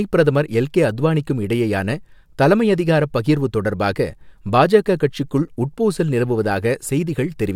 பிரதமர் எல்கே அத்வானிக்கும் இடையேயான தலைமையதிகாரப் பகிர்வு தொடர்பாக பாஜக கட்சிக்குள் உட்பூசல் நிலவுவதாக செய்திகள்